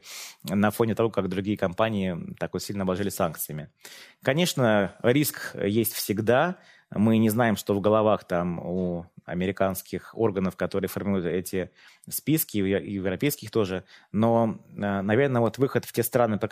на фоне того, как другие компании так вот сильно обложили санкциями. Конечно, риск есть всегда, мы не знаем, что в головах там у американских органов, которые формируют эти списки, и европейских тоже. Но, э, наверное, вот выход в те страны, про